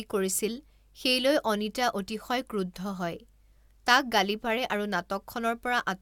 কৰিছিল সেই লৈ অনিতা অতিশয় ক্ৰুদ্ধ হয়, তাক গালি পাৰে আৰু নাটকখনৰ পৰা